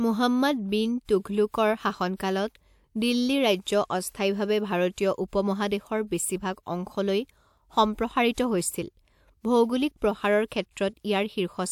মুহাম্মাদ বিন তুঘলুকৰ শাসনকালত, দিল্লী ৰাজ্য অস্থায়ীভাৱে ভাৰতীয় উপমহাদেশৰ বেছিভাগ অংশলৈ সম্প্ৰসাৰিত হৈছিল, ভৌগোলিক প্ৰসাৰৰ ক্ষেত্ৰত ইয়াৰ